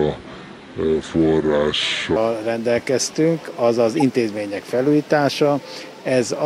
eh, forrással rendelkeztünk, az az intézmények felújítása. Ez